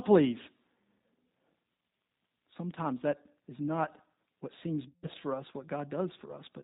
please? Sometimes that is not what seems best for us, what God does for us. But